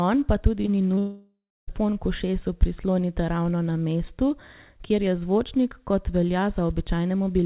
pa tudi ni nujno, telefon k ušesu prislonite ravno na mestu, kjer je zvočnik, kot velja za običajne